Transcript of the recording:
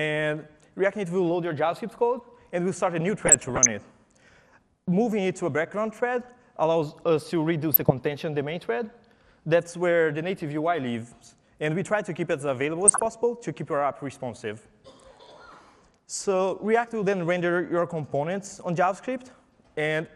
And React Native will load your JavaScript code, and we'll start a new thread to run it. Moving it to a background thread allows us to reduce the contention in the main thread. That's where the native UI lives. And we try to keep it as available as possible to keep your app responsive. So React will then render your components on JavaScript, and